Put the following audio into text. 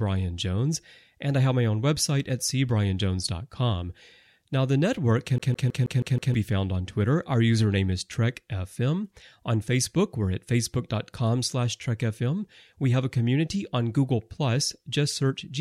Brian Jones. And I have my own website at cbrianjones.com. Now, the network can be found on Twitter. Our username is TrekFM. On Facebook, we're at facebook.com slash TrekFM. We have a community on Google+. Plus. Just search G